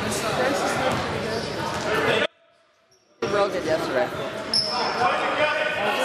voted yesterday.